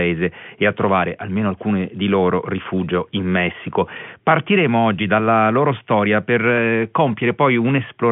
paese e a trovare almeno alcune di loro rifugio in Messico. Partiremo oggi dalla loro storia per eh, compiere poi un'esplorazione